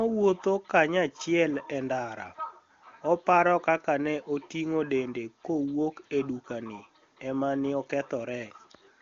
wawuotho kaniyachiel e nidara, oparo kaka ni e otinig'o denide kowuok e dukani e ma ni e okethore.